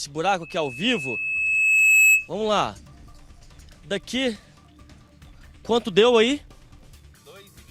buraco aqui ao vivo? Vamos lá. Daqui... Quanto deu aí?